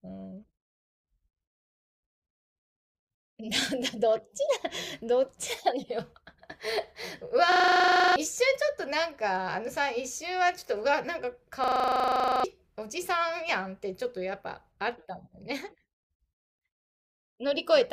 うん、なんだどっちなどっちなのようわ一瞬ちょっとなんかあのさん一瞬はちょっとうわなんか川じおじさんやんってちょっとやっぱあったもんね乗り越えた